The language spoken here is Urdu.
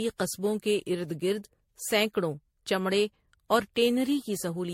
قصبوں کے ارد گرد سینکڑوں چمڑے اور ٹینری کی سہولیات